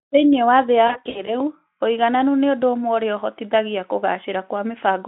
Thĩinĩ wa thĩ ya kĩĩrĩu, ũigananĩru nĩ ũndũ ũmwe ũrĩa ũhotithagia kũgaacĩra kwa mĩbango